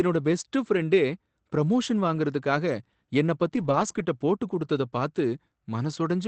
என்னோட பெஸ்ட் ஃப்ரெண்ட்டே பிரமோஷன் வாங்கறதுக்காக என்ன பத்தி பாஸ்கிட்ட போட்டு கொடுத்தத பாத்து மனசொடைஞ்சு